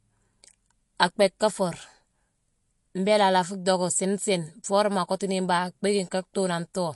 a bhééck ka fuur, mbééla a la fu dhocka siini siine foo worama a kottu ni yicki a bhéékime ka thuune an too,